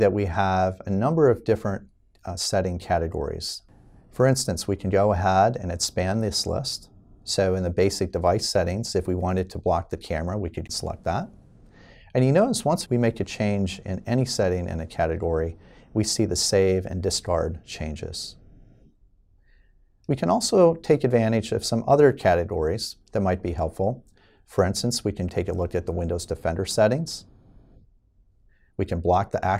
that we have a number of different uh, setting categories. For instance, we can go ahead and expand this list. So in the basic device settings, if we wanted to block the camera, we could select that. And you notice once we make a change in any setting in a category, we see the save and discard changes. We can also take advantage of some other categories that might be helpful. For instance, we can take a look at the Windows Defender settings. We can block the